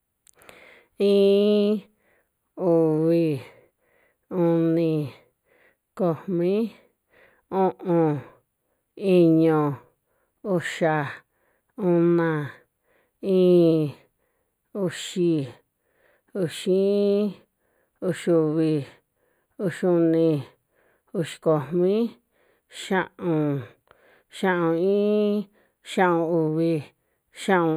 Iin, uvi, uni, komi, u'un, iñu, uxa, una, i'in, uxi, uxi iin, uxiuvi, uxiuni, uxi komi, xia'un, xia'un iin, xia'un uvi, xia'un